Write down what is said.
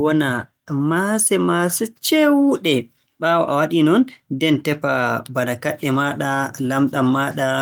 wona maase-maase ceewɗe. Ɓaawo a waɗii non, nden tefa bana kaaɗɗe maaɗa, laamɗam maaɗa,